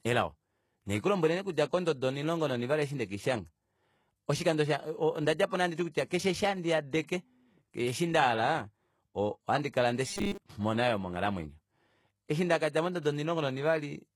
elao nandi kulombwele nee okudja kondodo onimulongo nonivali eshi ndekeishanga ondakala nee handiti kutya keshe eshi handi hadeke eshi ndahala ohandi kala ndeshimona monghalamwenyo eshi ndakadja mondodo onimulongo nonivali